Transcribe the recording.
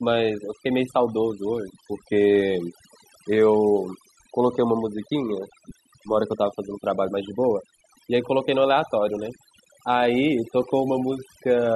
mas eu fiquei meio saudoso hoje, porque eu coloquei uma musiquinha, uma hora que eu tava fazendo um trabalho mais de boa, e aí coloquei no aleatório, né? Aí tocou uma música.